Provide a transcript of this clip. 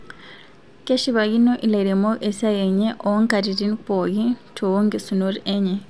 keshipakino ilairemok esiaai enye oonkatitin pookin too nkesunot enye